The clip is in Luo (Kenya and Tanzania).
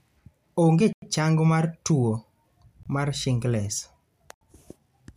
Onge chang mar tuwo mar shingles